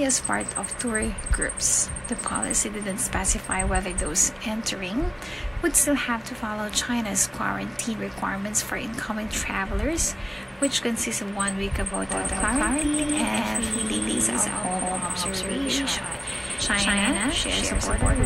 as part of tour groups. The policy didn't specify whether those entering would still have to follow China's quarantine requirements for incoming travelers, which consists of one week of hotel quarantine and three days of home observation. China shares a border with